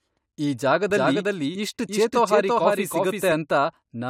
ಈ ಜಾಗದಲ್ಲಿ ಇಷ್ಟ್ ಚೇತೋಹಾರಿ ಕಾಫಿ ಸಿಗತ್ತೆ ಅಂತ